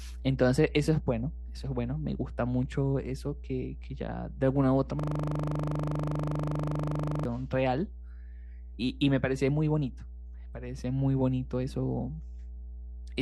Entonces, eso es bueno, eso es bueno. Me gusta mucho eso que, que ya de alguna u otra situación real y, y me parece muy bonito. Me parece muy bonito eso,